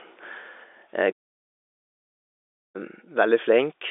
veldig flink.